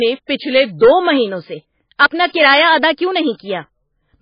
نے پچھلے دو مہینوں سے اپنا کرایہ ادا کیوں نہیں کیا؟